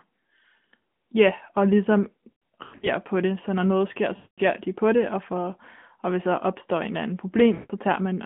Ja, yeah, og ligesom reagere på det. Så når noget sker, så reagerer de på det, og, for, og hvis der opstår en eller anden problem, så tager man